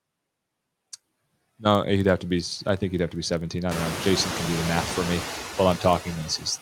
no, he'd have to be. I think he'd have to be 17. I don't know. Jason can do the math for me while I'm talking, as he's